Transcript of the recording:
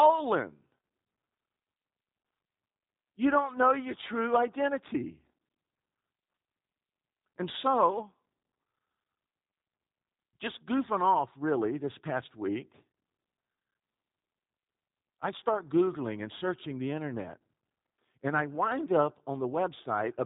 stolen. You don't know your true identity. And so, just goofing off really this past week, I start Googling and searching the internet. And I wind up on the website of